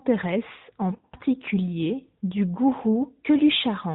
s'intéresse en particulier du gourou Kelucharan